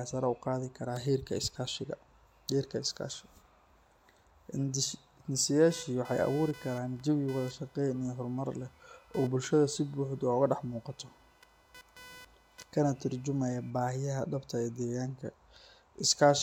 sare uqaadi kara heerka is kashiga, kana turmjumaya bahida danmbta